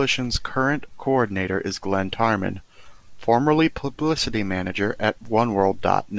current coordinator is Glen Tarman, formerly publicity manager at OneWorld dot